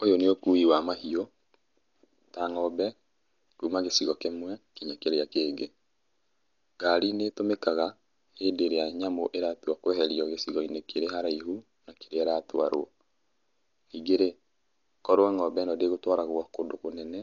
Ũyũ nĩ ũkui wa mahiũ, ta ngombe, kuma gĩcigo kĩmwe nginya kĩrĩa kĩngĩ. Ngari nĩ tũmikaga hĩndĩ iria nyamũ ĩratua kweherio gĩcigoinĩ kĩrĩ haraihu na kũrĩa ĩratwarwo. Ningĩ rĩ, korwo ngombe ĩno ndĩgũtwaragwo kũndũ kũnene,